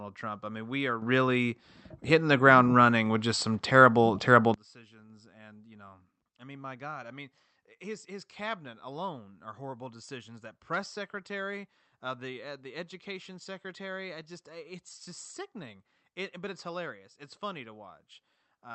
Trump. I mean, we are really hitting the ground running with just some terrible, terrible decisions, and you know, I mean, my God. I mean, his his cabinet alone are horrible decisions. That press secretary, uh, the uh, the education secretary. I just it's just sickening. It, but it's hilarious. It's funny to watch. Uh, really,